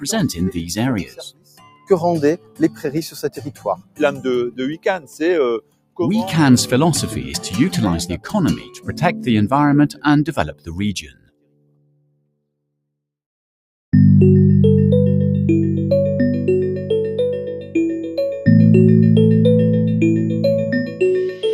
represent in these areas. Que les prairies sur ce territoire? L'âme de, c'est euh, WeCan's philosophy is to utilize the economy to protect the environment and develop the region.